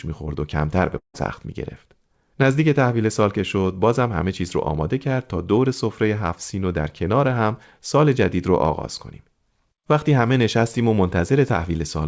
میخورد و کمتر به سخت میگرفت. نزدیک تحویل سال که شد بازم همه چیز رو آماده کرد تا دور سفره هفت سین و در کنار هم سال جدید رو آغاز کنیم. وقتی همه نشستیم و منتظر تحویل سال